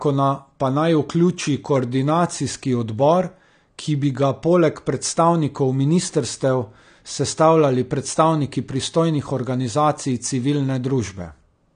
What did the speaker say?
pa naj vključi koordinacijski odbor, ki bi ga poleg predstavnikov ministrstev sestavljali predstavniki pristojnih organizacij civilne družbe.